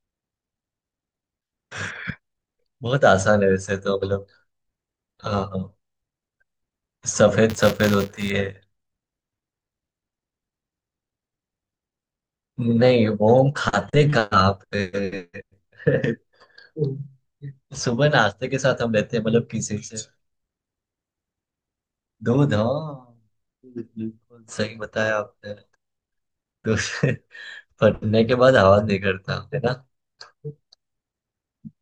बहुत आसान है वैसे तो मतलब हाँ सफेद सफेद होती है नहीं मोम खाते कहाँ पे सुबह नाश्ते के साथ हम लेते हैं मतलब किसी से दूध हाँ बिल्कुल सही बताया आपने दूध फटने के बाद आवाज नहीं करता है ना